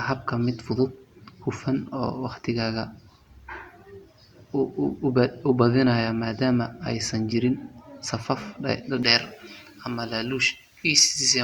habka mid fudud, hufan oo waqtigaaga u badbaadinaya maadaama aysan jirin safaf dhaadheer ama laaluush. eCitizen